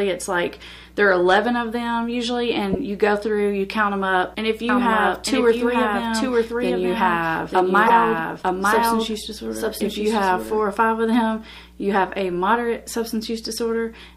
it's like, there are 11 of them usually, and you go through, you count them up. And if you have two or three of them, then you have a mild substance use disorder. If you have four or five of them, you have a moderate substance use disorder.